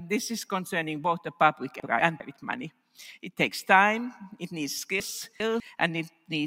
this is concerning both the public and private money. It takes time, it needs skills, and it needs